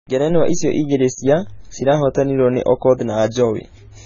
Ngerenwa icio igĩrĩ cia ....cirahotirwo nĩ okoth na ajowi.